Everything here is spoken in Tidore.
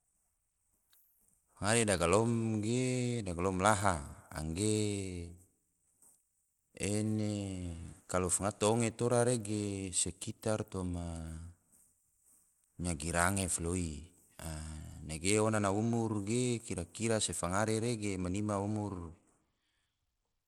Fangare dagilom ge, dagilom laha angge ene kalo fangato onge tora ge sekitar nyagi range foloi, nege ona umur ge kira-kira se fangare ne ge, kira-kira